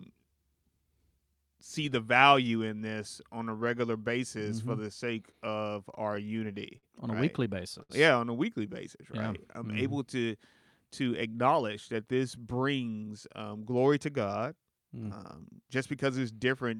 see the value in this on a regular basis mm-hmm. for the sake of our unity on right? a weekly basis. Yeah, on a weekly basis, right? Yeah. I'm mm-hmm. able to to acknowledge that this brings um, glory to God. Mm. Um, just because it's different